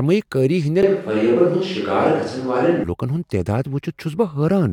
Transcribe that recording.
سرمایہ کٲری ہٕندین فریبن ہند شکار گژھن والین لوکن ہند تعداد وچھتھ چھس بہٕ حیران۔